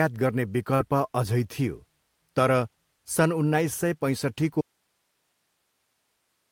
गर्ने विकल्प अझै थियो तर सन् उन्नाइस सय पैँसट्ठीको